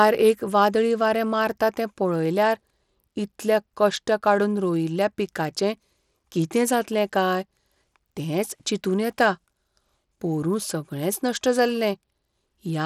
एक वादळी वारें मारता तें पळयल्यार इतले कश्ट काडून रोयिल्ल्या पिकाचें कितें जातलें काय तेंच चिंतून येता. पोरूं सगळेंच नश्ट जाल्लें,